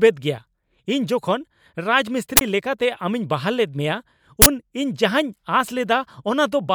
ᱠᱚᱲᱵᱮᱫ ᱜᱮᱭᱟ ! ᱤᱧ ᱡᱚᱠᱷᱮᱡ ᱨᱟᱡᱽᱢᱤᱥᱛᱨᱤ ᱞᱮᱠᱟᱛᱮ ᱟᱢᱤᱧ ᱵᱟᱦᱟᱞ ᱞᱮᱫ ᱢᱮᱭᱟ ᱩᱱ ᱤᱧ ᱡᱟᱦᱟᱧ ᱟᱸᱥ ᱞᱮᱫᱟ ᱚᱱᱟ ᱫᱚ